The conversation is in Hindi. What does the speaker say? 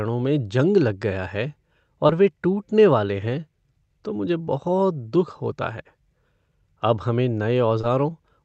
में जंग लग गया है और वे टूटने वाले हैं तो मुझे बहुत दुख होता है। अब हमें नए औजारों